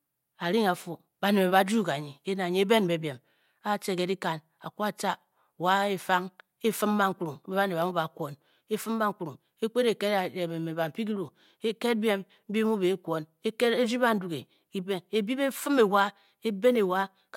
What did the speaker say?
a ring a fu baned mbe ba juung kanyi, ke na nyi e ben mbe biem. a atce ke dikan a kwu a tca, wa efang e fum bankurung mbe baned ba-mu baa-kwon e fum bankurung ekped eked ba npyi kyiru, e ked biem mbi bi mu be e-kwon e ryi banduge, ebyib e fum ewa, e ben ewa,